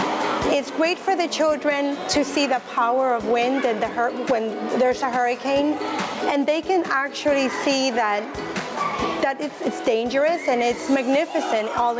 it's great for the children to see the power of wind and the when there's a hurricane and they can actually see that that it's, it's dangerous and it's magnificent all